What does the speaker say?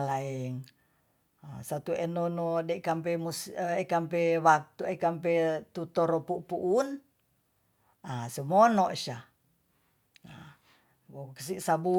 laeng satu e'nono de'kampe musi'e ekampe waktu ekampe tutoru pu'puun ha sumono sya wokisabunga